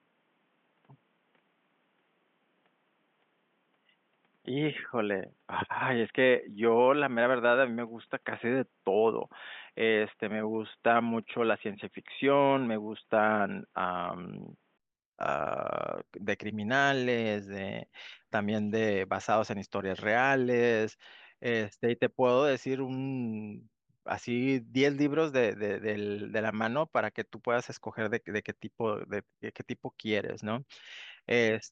Híjole, ay, es que yo la mera verdad a mí me gusta casi de todo. Este, me gusta mucho la ciencia ficción, me gustan am, ah, de criminales, de también de basados en historias reales. Este, y te puedo decir un así 10 libros de, de, del- de la mano para que tú puedas escoger de, de qué tipo de de qué tipo quieres, ¿no?